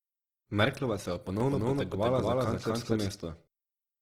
Merklova se bo ponovno potegovala za kanclersko mesto.